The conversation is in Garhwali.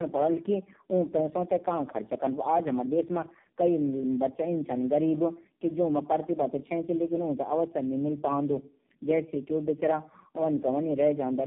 छात्रो शिक्षकों दगड एक अचछा तरीके से बात कन। जैसे छांत्र खुली अपडी समस्या